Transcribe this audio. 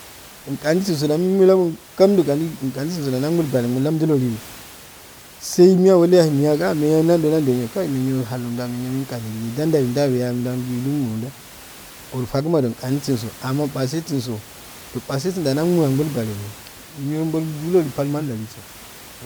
raandisiso da ummo holaga ngamdu gani nganisiso da ndalgwo gwaneygumo umdodilo sayi imyagogi ilyhima ah kehegu ah nado nado nyiyo kayi nyiyo halono nignido nda ndaye iludu ndu li di nda olufa suma don ngaminsiso amma basesungo ddo basesunda ndawagumawangwanedo niro niro palma ndaliso